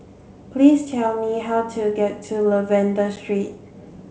please tell me how to get to Lavender Street